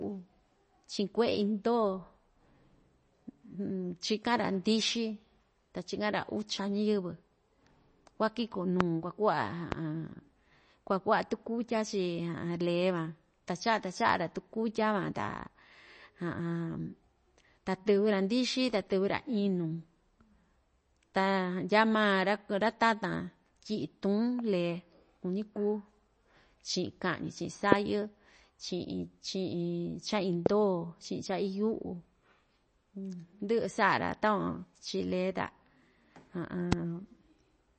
chi'in kue'e indoo chikan‑ra ndixi ta chikan‑ra ucha ñiyɨvɨ kuakiko‑nuu kuaku'va kuaku'va tukútya chii lee van ta cha'a ta cha'a‑ra tukútya van ta ta tɨvɨ‑ra ndixi ta tɨvɨ‑ra inu ta ndyaa ma ra tatan tyi'i tuun lee kuñi‑kuu chi'in ka'ñi chi'in sayɨɨ chi'in chi'in cha‑indoo chi'in cha‑iyu'u ndɨ'ɨ sa'a‑ra takuan chi'in lee ta